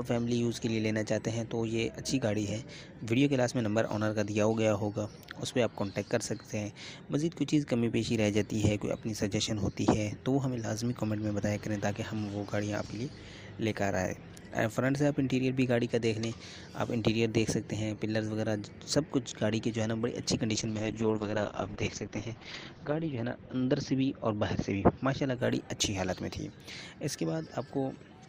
family use के लिए लेना चाहते हैं तो ये अच्छी गाड़ी है वीडियो के लास्ट में नंबर ऑनर का दिया हो गया होगा उस पर आप कॉन्टेक्ट कर सकते हैं मज़ीद कोई चीज़ कमी पेशी रह जाती है कोई अपनी सजेशन होती है तो वो हमें लाजमी कमेंट में बताया करें ताकि हम वो गाड़ियाँ आपके लिए लेकर आए फ्रंट से आप इंटीरियर भी गाड़ी का देख लें आप इंटीरियर देख सकते हैं पिलर्स वगैरह सब कुछ गाड़ी की जो है ना बड़ी अच्छी कंडीशन में है जोड़ वगैरह आप देख सकते हैं गाड़ी जो है ना अंदर से भी और बाहर से भी माशाल्लाह गाड़ी अच्छी हालत में थी इसके बाद आपको